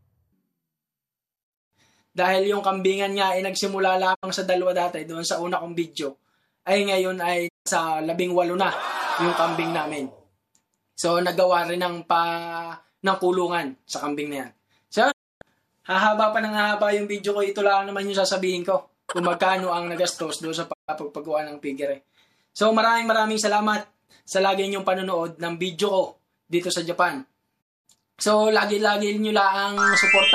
Dahil yung kambingan nga ay nagsimula lamang sa dalawa dati doon sa una kong video, ay ngayon ay nasa labing walo na yung kambing namin. So nagawa rin ng pa ng kulungan sa kambing na yan. So yun, hahaba pa ng hahaba yung video ko, ito lang naman yung sasabihin ko kung magkano ang nagastos doon sa pagkapagpagawa ng figure. So maraming maraming salamat sa lagi ninyong panonood ng video ko dito sa Japan. So lagi-lagi niyo lang suportahan